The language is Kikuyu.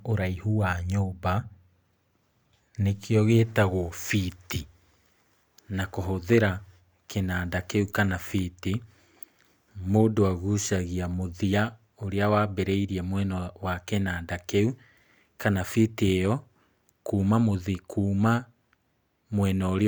ũraihu wa nyũmba nĩkĩo gĩtagwo biti. Na kũhũthĩra kĩnanda kĩu kana biti mũndũ agucagia mũthia ũrĩa wambĩrĩirie mwena wa kĩnanda kĩu kana biti ĩyo kuuma mwena ũrĩa